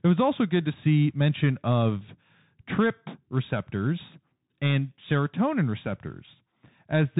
It was also good to see mention of TRP receptors and serotonin receptors, as